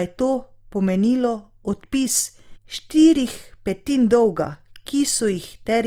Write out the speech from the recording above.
je to pomenilo odpis štirih petin dolga, ki so jih